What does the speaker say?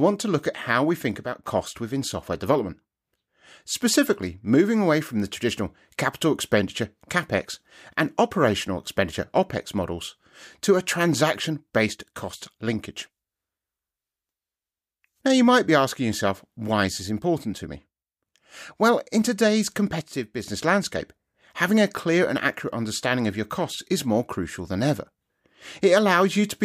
want to look at how we think about cost within software development. Specifically, moving away from the traditional capital expenditure, CapEx, and operational expenditure, OPEX models to a transaction based cost linkage. Now, you might be asking yourself, why is this important to me? Well, in today's competitive business landscape, having a clear and accurate understanding of your costs is more crucial than ever. It allows you to